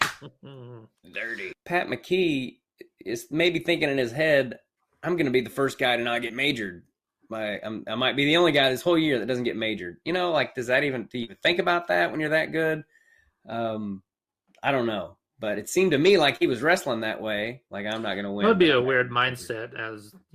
Dirty. Pat McKee is maybe thinking in his head, I'm going to be the first guy to not get majored. My, I'm, i might be the only guy this whole year that doesn't get majored. You know, like, does that even, do you even think about that when you're that good? Um, I don't know. But it seemed to me like he was wrestling that way. Like, I'm not going to win. That would be a weird mindset as,